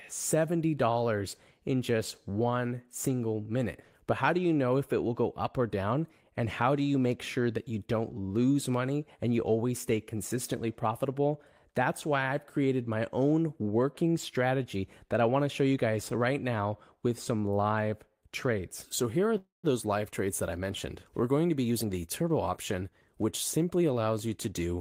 $70 in just one single minute. But how do you know if it will go up or down? And how do you make sure that you don't lose money and you always stay consistently profitable? That's why I've created my own working strategy that I want to show you guys right now with some live trades. So here are those live trades that I mentioned. We're going to be using the turbo option, which simply allows you to do